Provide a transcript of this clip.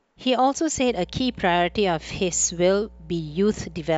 he also said A key priority of his will be youth